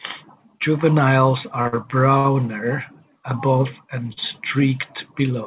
Juveniles are browner above and streaked below.